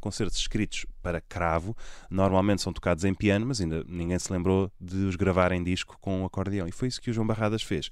concertos escritos para cravo, normalmente são tocados em piano, mas ainda ninguém se lembrou de os gravar em disco com um acordeão, e foi isso que o João Barradas fez